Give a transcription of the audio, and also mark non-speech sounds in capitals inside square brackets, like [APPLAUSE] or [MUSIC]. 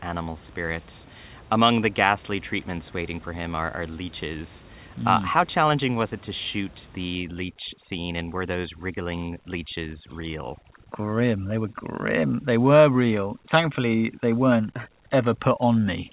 animal spirits, among the ghastly treatments waiting for him are, are leeches. Uh, mm. Uh, how challenging was it to shoot the leech scene, and were those wriggling leeches real? Grim. They were grim. They were real. Thankfully, they weren't [LAUGHS] ever put on me.